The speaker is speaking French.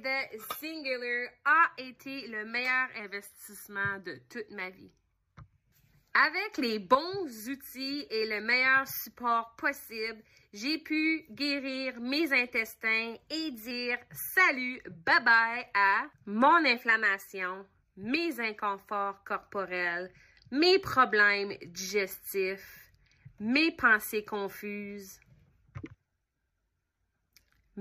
de Singular a été le meilleur investissement de toute ma vie. Avec les bons outils et le meilleur support possible, j'ai pu guérir mes intestins et dire salut, bye bye à mon inflammation, mes inconforts corporels, mes problèmes digestifs, mes pensées confuses,